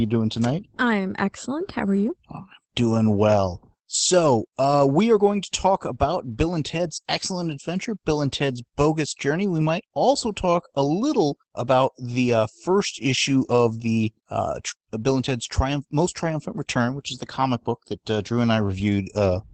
doing tonight? I am excellent. How are you? I'm doing well. So, uh, we are going to talk about Bill and Ted's Excellent Adventure, Bill and Ted's Bogus Journey. We might also talk a little about the uh, first issue of the uh, Bill and Ted's Triumph, Most Triumphant Return, which is the comic book that uh, Drew and I reviewed uh,